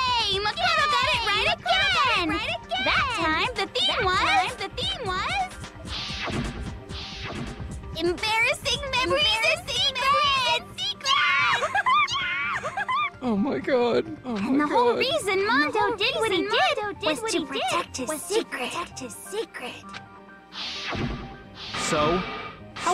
Yay! Makoto got it right again! that time, the theme was... Embarrassing memories and secrets! Yeah! oh my god. And the whole reason Mondo did what he did was to protect his secret. So, how